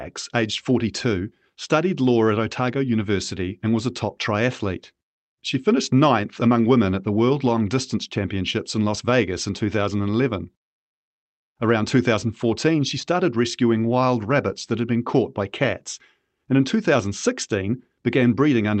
aged 42, studied law at Otago University and was a top triathlete. She finished ninth among women at the World Long Distance Championships in Las Vegas in 2011. Around 2014, she started rescuing wild rabbits that had been caught by cats and in 2016 began breeding under